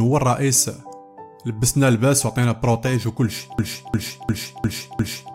هو الرئيس لبسنا لباس وعطينا بروتيج وكلشي